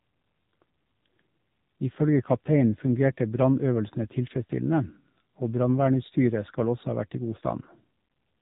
Ifølge kapteinen fungerte brannøvelsene tilfredsstillende, og brannvernutstyret skal også ha vært i god stand.